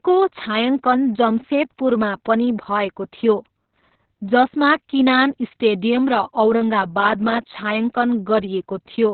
छायाङ्कन जमसेदपुरमा पनि भएको थियो जसमा किनान स्टेडियम र औरङ्गाबादमा छायाङ्कन गरिएको थियो।